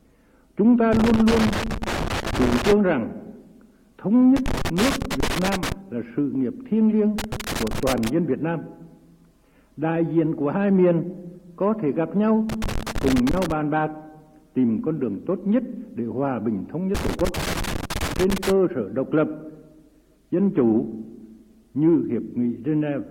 Chúng ta luôn luôn chủ trương rằng thống nhất nước Việt Nam là sự nghiệp thiêng liêng của toàn dân Việt Nam. Đại diện của hai miền có thể gặp nhau, cùng nhau bàn bạc, tìm con đường tốt nhất để hòa bình thống nhất Tổ quốc trên cơ sở độc lập, dân chủ như Hiệp nghị Geneva